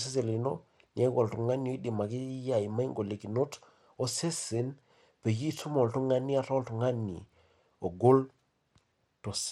osesen lino niaku oltung'ani oidaimai akeyie aimai ingolikinot osesen peyie itum oltung'ani ataa oltung'ani ogol